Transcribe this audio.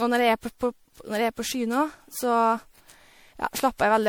Og når jeg er på på p Når jeg på sjyna, så, ja, slapper jeg veldig